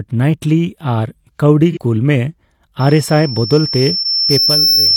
fortnightly ᱟᱨ ᱠᱟᱣᱰᱤ ᱠᱩᱞ ᱢᱮ, ᱟᱨᱮᱥᱟᱭ ᱵᱚᱫᱚᱞ ᱛᱮ, ᱯᱮᱯᱟᱞ ᱨᱮ